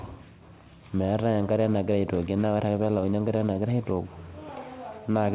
meetae enkare nagirai aitok na